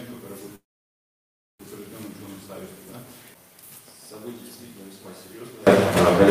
который будет утвержден ученым совету, Да? Событие действительно весьма серьезное. А, коллега